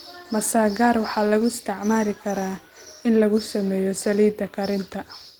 Masagaar waxay loo isticmaali karaa in lagu sameeyo saliidda karinta.